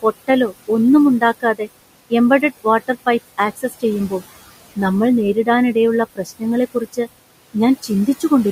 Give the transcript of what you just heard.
പൊട്ടലോ ഒന്നും ഉണ്ടാക്കാതെ embedded water pipe access ചെയ്യുമ്പോൾ നമ്മൾനേരിടാനിടയുള്ള പ്രശ്നങ്ങളെക്കുറിച്ച് ഞാൻ ചിന്തിച്ചുകൊണ്ടിരുന്നു.